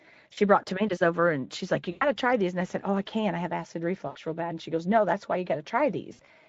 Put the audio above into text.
she brought tomatoes over and she's like, You to try these. And I said, Oh, I can. I have acid reflux real bad. And she goes, No, that's why you got to try these.